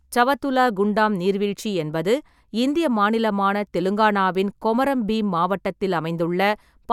சவத்துலா குண்டாம் நீர்வீழ்ச்சி என்பது இந்திய மாநிலமான தெலுங்கானாவின் கொமரம் பீம் மாவட்டத்தில் அமைந்துள்ள